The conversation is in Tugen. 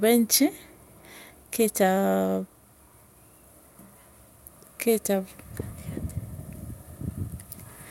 kepaipaenchi kechop kechop